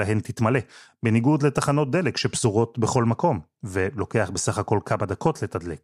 שלהן תתמלא, בניגוד לתחנות דלק שפזורות בכל מקום, ולוקח בסך הכל כמה דקות לתדלק.